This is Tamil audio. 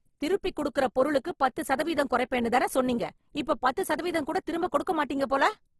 திருப்பிக் கொடுக்குற பொருளுக்கு பத்து சதவீதம் குறைப்பேன்னு தான சொன்னீங்க‌! இப்ப பத்து சதவீதம் கூட திரும்ப கொடுக்க மாட்டிங்க போல?